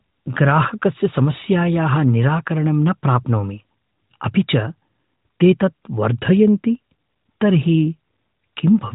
ग्राहकस्य समस्यायाः निराकरणं न प्राप्नोमि अपि च ते तत् वर्धयन्ति तर्हि किम्